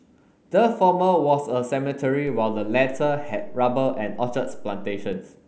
the former was a cemetery while the latter had rubber and orchards plantations